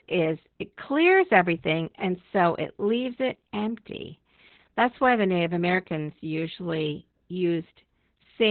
is it clears everything and so it leaves it empty. That's why the Native Americans usually used